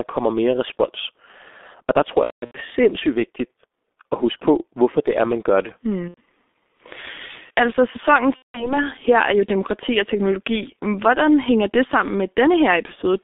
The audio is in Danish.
kommer mere respons. Og der tror jeg bare, det er sindssygt vigtigt at huske på, hvorfor det er, man gør det. Mm. Altså, sæsonens her er jo demokrati og teknologi. Hvordan hænger det sammen med denne her episode?